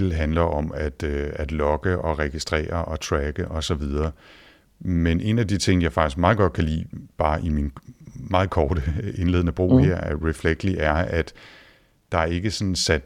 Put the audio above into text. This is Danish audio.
handler om at, øh, at logge og registrere og tracke osv. Og Men en af de ting, jeg faktisk meget godt kan lide, bare i min meget korte øh, indledende brug mm. her af Reflectly, er, at der er ikke sådan sat